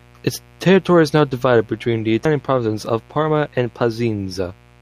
Its territory is now divided between the Italian provinces of Parma and Piacenza.